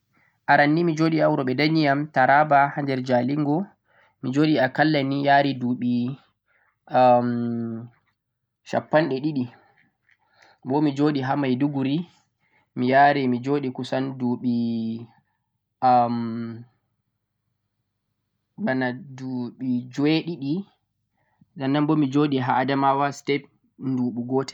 arannii mi joɗe ha wuro ɓe danye'am Taraba ha nder Jalingo mijoɗe akallanii yaran duɓi shappanɗe ɗiɗi, sai Maiduguri yari duɓi jweeɗiɗi sannanbo mi joɗe ha Adamawa je nɗuɓu gotel.